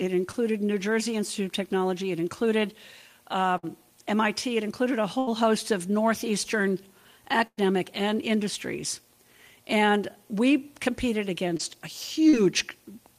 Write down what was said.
it included New Jersey Institute of Technology, it included um, MIT, it included a whole host of Northeastern academic and industries. And we competed against a huge,